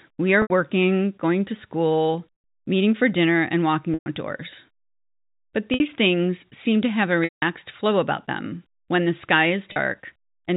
we are working, going to school, meeting for dinner, and walking outdoors. But these things seem to have a relaxed flow about them when the sky is dark and